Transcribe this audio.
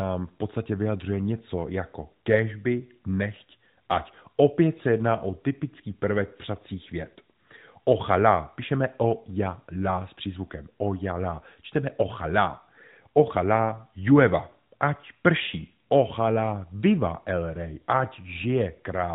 nám v podstatě vyjadřuje něco jako kežby, nechť, ať. Opět se jedná o typický prvek přacích věd. Ochala, píšeme o ja la s přízvukem ojala, čteme ochala. Ochala jueva, ať prší, Ojalá viva el rey, ať žije král.